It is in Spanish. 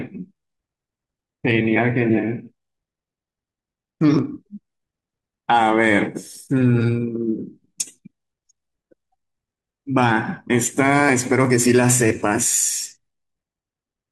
genial, genial. A ver, mm, va, esta espero que sí la sepas.